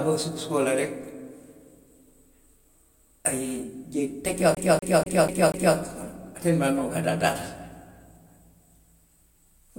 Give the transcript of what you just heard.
be wo sukusukoo la rek a ye jee taki a kuŋo la alitelu maŋ a loŋ a taata daamiŋ